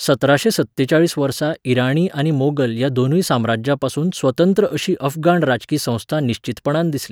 सतराशें सत्तेचाळीस वर्सा इराणी आनी मोगल ह्या दोनूय साम्राज्यांपसून स्वतंत्र अशी अफगाण राजकी संस्था निश्चीतपणान दिसली.